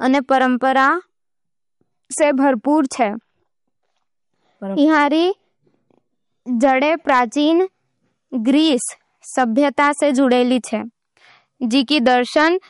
अने परंपरावां सै भरपूर छे। इहाँ री जड़ें प्राचीन ग्रीक सभ्यता सै जुड़ेली छे जिकी दर्शन,